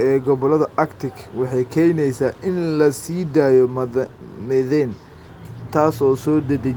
ee gobollada Arctic waxay keenaysaa in la sii daayo methane, taas oo soo